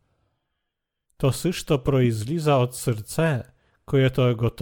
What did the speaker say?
То също произлиза от сърце, което е готово